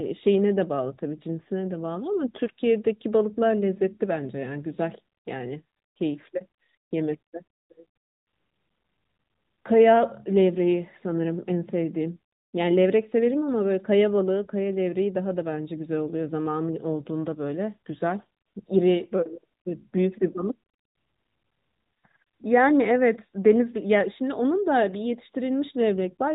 şeyine de bağlı tabii cinsine de bağlı ama Türkiye'deki balıklar lezzetli bence yani güzel yani keyifli yemesi. Kaya levreği sanırım en sevdiğim. Yani levrek severim ama böyle kaya balığı, kaya levreği daha da bence güzel oluyor zamanı olduğunda böyle güzel. İri böyle büyük bir balık. Yani evet deniz ya şimdi onun da bir yetiştirilmiş levrek var